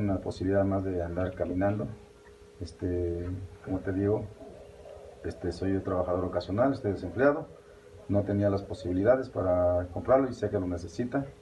una posibilidad más de andar caminando. Este, como te digo, este, soy un trabajador ocasional, estoy desempleado, no tenía las posibilidades para comprarlo y sé que lo necesita.